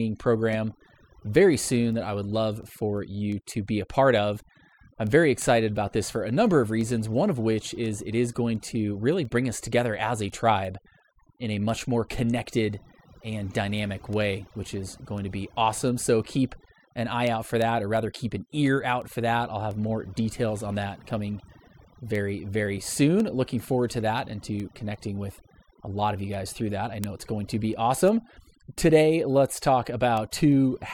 program very soon that I would love for you to be a part of. I'm very excited about this for a number of reasons, one of which is it is going to really bring us together as a tribe in a much more connected and dynamic way, which is going to be awesome. So keep an eye out for that, or rather, keep an ear out for that. I'll have more details on that coming very, very soon. Looking forward to that and to connecting with a lot of you guys through that. I know it's going to be awesome. Today, let's talk about two